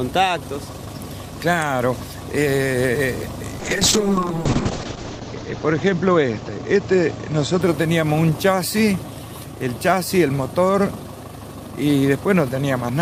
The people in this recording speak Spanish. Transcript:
contactos. Claro, eh, eso, eh, por ejemplo, este. Este, nosotros teníamos un chasis, el chasis, el motor, y después no tenía más